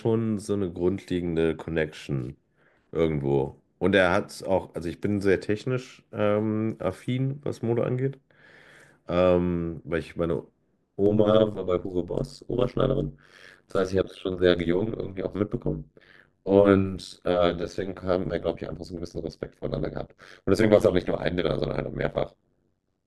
schon so eine grundlegende Connection irgendwo. Und er hat auch, also ich bin sehr technisch ähm, affin, was Mode angeht. Ähm, weil ich, meine Oma war bei Hugo Boss Oberschneiderin. Das heißt, ich habe es schon sehr jung irgendwie auch mitbekommen. Und äh, deswegen haben wir, glaube ich, einfach so einen gewissen Respekt voneinander gehabt. Und deswegen war es auch nicht nur ein Dinner, sondern halt auch mehrfach.